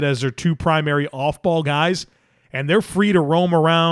as their two primary off ball guys, and they're free to roam around